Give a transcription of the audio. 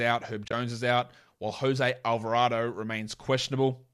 out, Herb Jones is out, while Jose Alvarado remains questionable.